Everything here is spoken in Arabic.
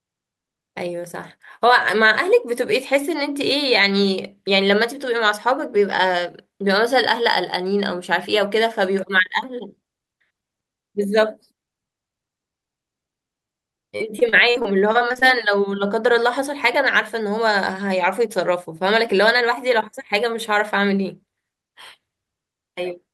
ايوه صح هو مع اهلك بتبقي تحسي ان انت ايه يعني يعني لما انت بتبقي مع اصحابك بيبقى بيبقى مثلا الاهل قلقانين او مش عارف ايه او كده فبيبقى مع الاهل بالظبط انت معاهم اللي هو مثلا لو لا قدر الله حصل حاجه انا عارفه ان هو هيعرفوا يتصرفوا فاهمه لك اللي هو انا لوحدي لو حصل حاجه مش هعرف اعمل ايه